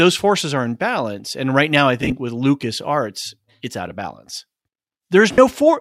those forces are in balance, and right now I think with Lucas Arts, it's out of balance. There's no for